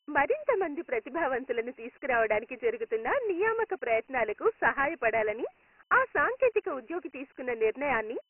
మరింత మంది ప్రతిభావంతులను తీసుకురావడానికి జరుగుతున్న నియామక ప్రయత్నాలకు సహాయపడాలని ఆ సాంకేతిక ఉద్యోగి తీసుకున్న నిర్ణయాన్ని